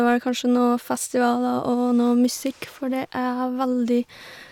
vel kanskje noe festivaler og noe musikk, for det er jeg veldig